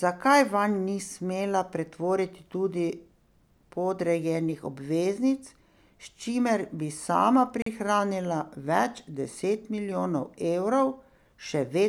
Zakaj vanj ni smela pretvoriti tudi podrejenih obveznic, s čimer bi sama prihranila več deset milijonov evrov, še